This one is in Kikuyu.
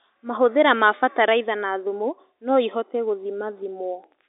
Mahũthĩro ma bataraitha na thumu noihote gũthima thimwo